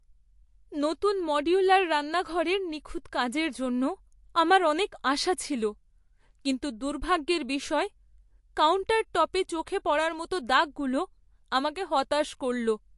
নতুন মডিউলার রান্নাঘরের নিখুঁত কাজের জন্য আমার অনেক আশা ছিল, কিন্তু দুর্ভাগ্যের বিষয়, কাউন্টারটপে চোখে পড়ার মতো দাগগুলো আমাকে হতাশ করল।